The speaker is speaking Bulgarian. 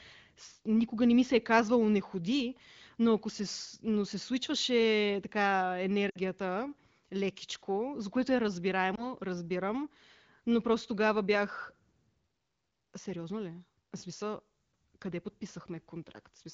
Никога не ми се е казвало не ходи, но ако се, но се случваше така енергията лекичко, за което е разбираемо, разбирам, но просто тогава бях сериозно ли? Смисъл, къде подписахме контракт? В смисъл,